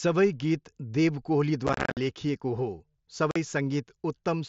सबै गीत देव कोहलीद्वारा लेखिएको हो, सबै सङ्गीत उत्तम